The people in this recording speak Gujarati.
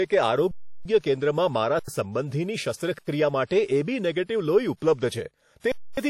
કે આરોગ્ય કેન્દ્રમાં મારા સંબંધીની શસ્ત્રક્રિયા માટે એ.બી. નેગેટીવ લોહી ઉપલબ્ધ છે. તેથી